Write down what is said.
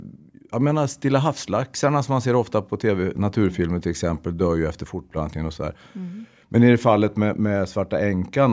Jag menar Stilla havslaxarna som man ser ofta på tv, naturfilmer till exempel, dör ju efter fortplantningen och sådär. Mm. Men i det fallet med, med Svarta änkan